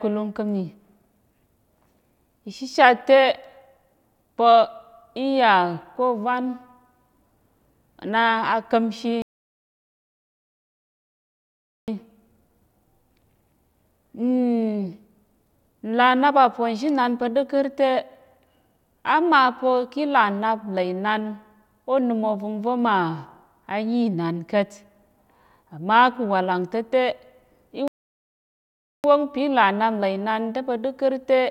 dátkulung ká̱ mi. Nshishat te pa̱ i yà ká̱ ovan na á ka̱mshi. Nlà nnap àponzhi nan pa̱ ɗəkər te, á ma pa̱ ki là nnap nlà inan ônəm ovəngva̱ mà á nyi inan ka̱t. Ama ka̱ wàlàng ta̱ te, í wong pa̱ í là nnap nlà inan te pa̱ ɗəkər te